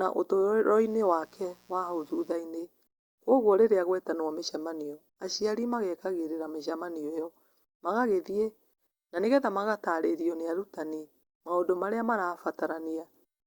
ũtũũro-inĩ wake wa hau thutha-inĩ. Kũguo rĩrĩa gwetanwo mĩcemanio, aciari magetagĩrĩra mĩcemanio ĩyo, magagĩthiĩ, na nĩgetha magatarĩrio nĩ arutani maũndũ marĩa marabatarania.